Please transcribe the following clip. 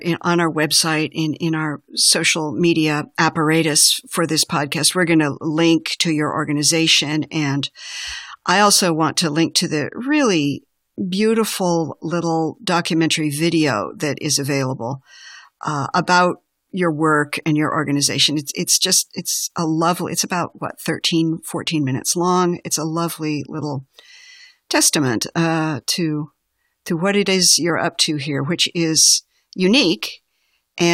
in, on our website, in in our social media apparatus for this podcast. We're going to link to your organization, and I also want to link to the really beautiful little documentary video that is available uh, about your work and your organization. It's, it's just, it's a lovely, it's about what, 13, 14 minutes long. It's a lovely little testament uh, to to what it is you're up to here, which is unique